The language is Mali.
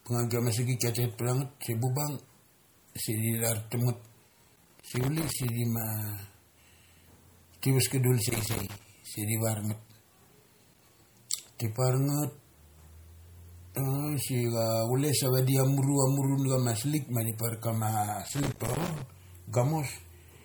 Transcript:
sa a bangngangai ama sagik kia tet ptha ngeth sai bun bang sa thi thar tum ngeth. Si chules thi ma, ti ves ka dul sai, sai sa thi var ngeth. Ti par ngeth a si a chule sai vadi amuru, amuru na chama asalik ma thi parkama slik pachavung amos,